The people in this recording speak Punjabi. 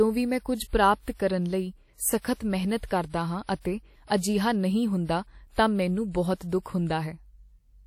ਵੀ ਮੈਂ ਕੁੱਝ ਪ੍ਰਾਪਤ ਕਰਨ ਲਈ ਸਖ਼ਤ ਮਿਹਨਤ ਕਰਦਾ ਹਾਂ ਅਤੇ ਅਜਿਹਾ ਨਹੀਂ ਹੁੰਦਾ ਤਾਂ ਮੈਨੂੰ ਬਹੁਤ ਦੁੱਖ ਹੁੰਦਾ ਹੈ।